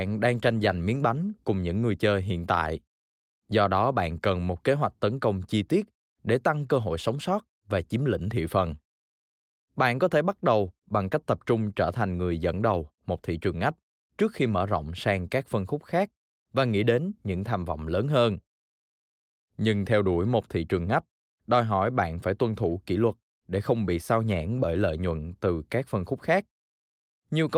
bạn đang tranh giành miếng bánh cùng những người chơi hiện tại do đó bạn cần một kế hoạch tấn công chi tiết để tăng cơ hội sống sót và chiếm lĩnh thị phần bạn có thể bắt đầu bằng cách tập trung trở thành người dẫn đầu một thị trường ngách trước khi mở rộng sang các phân khúc khác và nghĩ đến những tham vọng lớn hơn nhưng theo đuổi một thị trường ngách đòi hỏi bạn phải tuân thủ kỷ luật để không bị sao nhãn bởi lợi nhuận từ các phân khúc khác. Nhiều